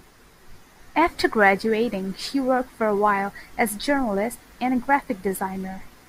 After graduating, she worked for a while as a journalist and graphic designer.